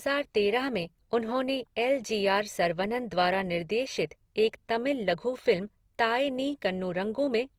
हजार तेरह में उन्होंने एल जी आर सरवनन द्वारा निर्देशित एक तमिल लघु फिल्म ताये नी कन्नुरंगु में